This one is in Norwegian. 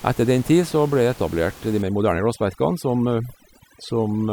Etter den tid så ble det etablert de mer moderne glassverkene, som som...